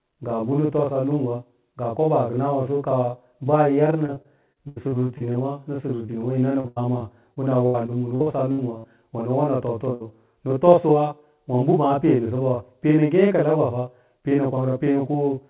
ngaa koɓas nɚ toɗsɚwa, ɓaa yi yar nɚ nɚ sɚksɚ tinima, nɚ sɚksɚsɚ tinimawa bàà yi nanɚ maa pɚ naa woa lumu, nɚ wosaa humuwà nɚ wo nɚ toɗ-toɗo-nɚ toɗsɚwa wa bɚ bàà pee nɚsbawa, pee nɚ ngêkelek wata pee nɚ kwang ra, pee nɚ